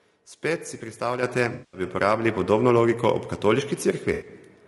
Spet, si predstavljate, bi uporabili podobno logiko ob katoliški cerkvi?